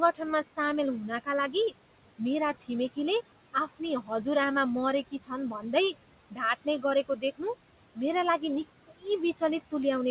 सङ्गठनमा सामेल नहुनाका लागि मेरा छिमेकीले आफ्नी हजुरआमा मरेकी छन् भन्दै ढाट्ने गरेको देख्नु मेरा लागि निकै विचलित तुल्याउने